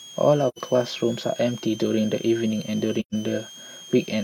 all our classrooms are empty during the evenings and during the